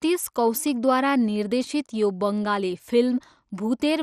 कौशिकद्वारा निर्देशित यो बङ्गाली फिल्म भुतेर